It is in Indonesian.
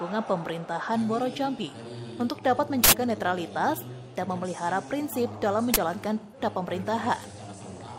lingkungan pemerintahan Muaro Jambi untuk dapat menjaga netralitas dan memelihara prinsip dalam menjalankan roda pemerintahan.